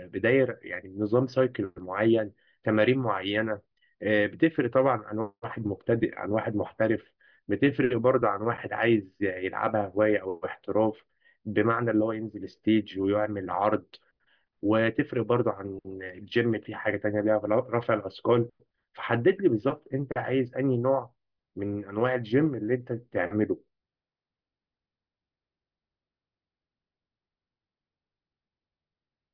بداير يعني نظام سايكل معين تمارين معينه آه، بتفرق طبعا عن واحد مبتدئ عن واحد محترف بتفرق برضه عن واحد عايز يلعبها هوايه او احتراف بمعنى اللي هو ينزل ستيج ويعمل عرض وتفرق برضو عن الجيم في حاجة تانية ليها رفع الأثقال فحدد لي بالظبط أنت عايز أنهي نوع من أنواع الجيم اللي أنت تعمله